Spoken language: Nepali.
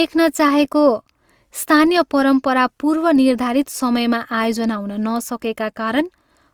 देख्न चाहेको स्थानीय परम्परा पूर्वनिर्धारित समयमा आयोजना हुन नसकेका कारण